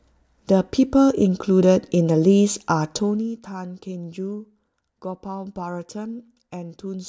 the people included in the list are Tony Tan Keng Joo Gopal Baratham and Tun